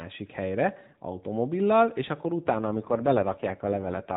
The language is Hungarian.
másik helyre automobillal, és akkor utána, amikor belerakják a levelet